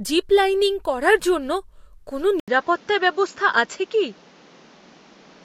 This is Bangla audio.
জিপ লাইনিং করার জন্য কোনো নিরাপত্তা ব্যবস্থা আছে কি?